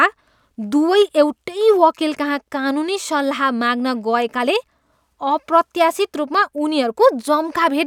दुवै एउटै वकिलकहाँ कानुनी सल्लाह माग्न गएकाले अप्रत्याशित रूपमा उनीहरूको जम्काभेट